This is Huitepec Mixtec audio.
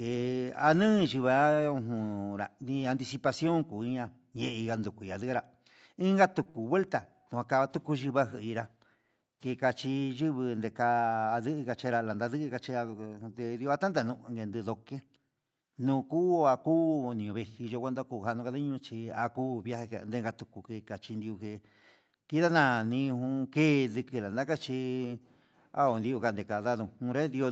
Kee anuyu va'a nun ni aninri anticipación ngureña kandu kuii anra inka tu vuelta atuku chiva'a inra ticachí tundeka ndukachera nde dnio kuanta no'o ndediko nuu ku naku kuvechi novechi ninguanta ndakadiño chí naku naka kuke achí niuje kedada niu dekararo niudu ndikani karado